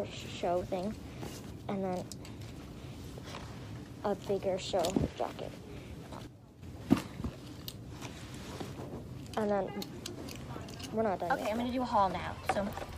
show thing, and then a bigger show jacket. And then we're not done. Okay, yet. I'm gonna do a haul now. So